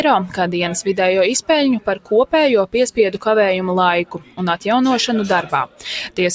eiro, kā dienas vidējo izpēļņu par kopējo piespiedu kavējumu laiku un atjaunošanu darbā. Tiesas